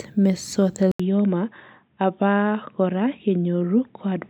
mesothelioma abakora kenyoru